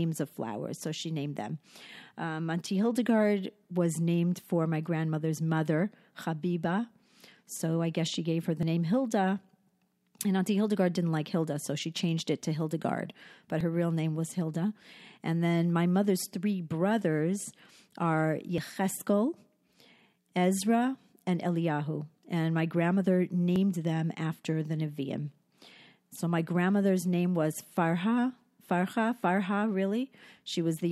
of flowers, so she named them. Um, Auntie Hildegard was named for my grandmother's mother, Habiba. So I guess she gave her the name Hilda. And Auntie Hildegard didn't like Hilda, so she changed it to Hildegard, but her real name was Hilda. And then my mother's three brothers are Yecheskel, Ezra, and Eliyahu. And my grandmother named them after the Nevi'im. So my grandmother's name was Farha, Farha, Farha, really. She was the